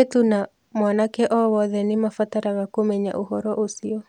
na mwanake o wothe nĩ mabataraga kũmenya ũhoro ũcio.